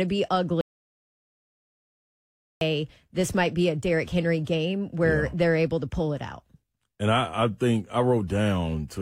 to be ugly. day, this might be a Derrick Henry game where yeah. they're able to pull it out. And I, I think I wrote down to